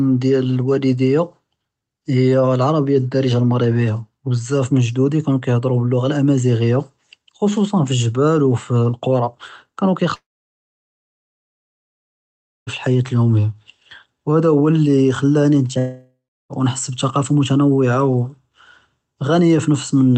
דְּיַאל וַאלְדִי הִיא הָאַללּשׁוֹן הָעֲרַבִּית הַדַּארְג'ה הַמַרְכַּשִּׁיָּה בְּזָאף מִן גְּדוּדִי קָאנּוּ כַּיַהְדְרוּ בַּאַללּשׁוֹן הָאֲמַאזִיגִית חֻּצוּסָן פִּגְ'בַּאל אוּ פַלְקְרַי קָאנּוּ כַּיַחְלְטוּ פִּלְחַיַאת יוֹמִיָּה וְהַאדָא הוּא לִי חִלָּאנִי נִתְעַלְּם וְנַחֵס בִּתְקוּפָה מֻתַּנַּוְעַת וְעַשִּׁירָה פִּנְפְּס